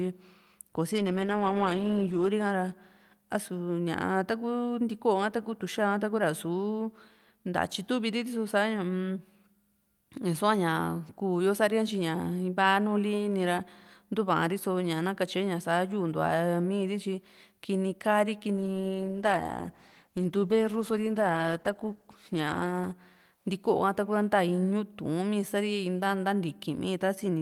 kosinime nahua hua in yu´u ri´ka a´su taku ntíko´o ha taku tuxa ka taku ntaa tyi tu´vi ri riso sa´ña uu-m ísuaña kuu yo satika tyi ña iva nuuli ni ra ntuva riso ña nakatye ña saa yuntua mii ri tyi kini ka´ri kiní nta ntuu verru só ri ntaa taku ña´a ntíko´o ha taku ra ntaa íñuu tuun mii istari ntá nta ntikími ta siniyu